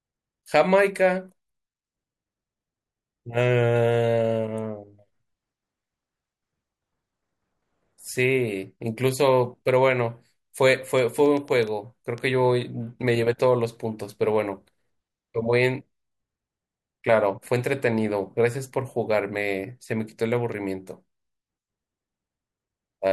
Jamaica. Ah, sí, incluso, pero bueno, fue, fue, fue un juego. Creo que yo me llevé todos los puntos, pero bueno, fue muy en- claro, fue entretenido. Gracias por jugarme. Se me quitó el aburrimiento.